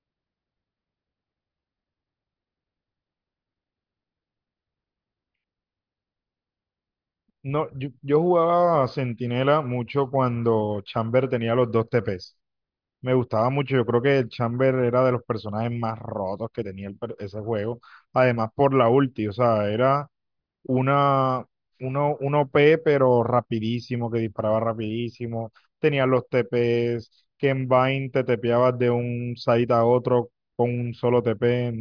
No, yo, yo jugaba a Centinela mucho cuando Chamber tenía los dos TPs. Me gustaba mucho, yo creo que el Chamber era de los personajes más rotos que tenía el per- ese juego, además por la ulti, o sea, era una, uno, un O p pero rapidísimo, que disparaba rapidísimo, tenía los TPs, que en Vayne te tepeabas de un site a otro con un solo TP,